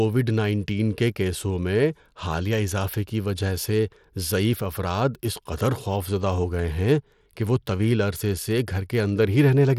Covid nineteen کے کیسوں میں حالیہ اضافے کی وجہ سے ضعیف افراد اس قدر خوفزدہ ہو گئے ہیں کہ وہ طویل عرصے سے گھر کے اندر ہی رہنے لگے